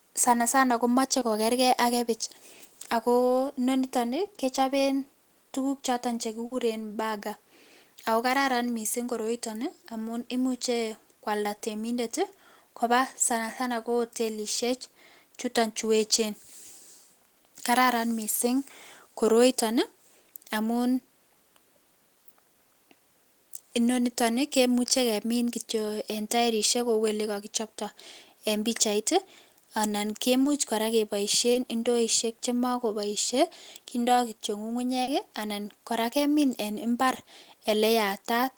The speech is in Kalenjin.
sana sana komoche kokerken ak kebich akoinoniton kechoben tuguk choton chekikure mbagaa , ako kararan missing' koroiton amun imuche kwalda temindet ii kobaa sana sana ko otelishek chuton chun echen kararan missing' koroiton amun, inoniton ii kemuche kemin en taerishek kou elekokichpto en pichait ii, anan kimuch koraa keboisien indoishek chemokoboishe kindoo kityok ngungunyek, anan koraa kemin en imbar ele yatat